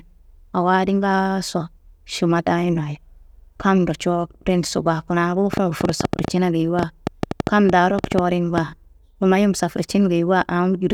awo adi ngaaso šimma daayi noyi, kamndo coworinso baa, kuna ngufu ngufu safurcina geyiwa kamndaro coworin baa. Kuna yum safurcin geyiwa angu judu